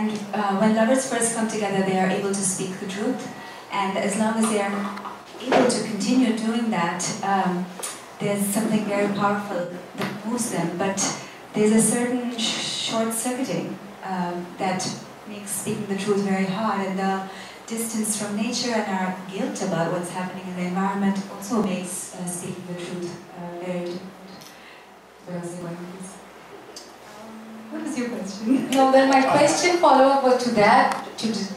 uh, when lovers first come together, they are able to speak the truth. And as long as they are able to continue doing that, um, there's something very powerful that moves them, but there's a certain sh short-circuiting um, that makes speaking the truth very hard, and the distance from nature and our guilt about what's happening in the environment also makes uh, speaking the truth uh, very difficult. Where was I going with this? What was your question? No, then my question follow-up was to that, to,